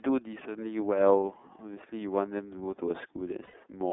do decently well obviously you want them to go to a school that's more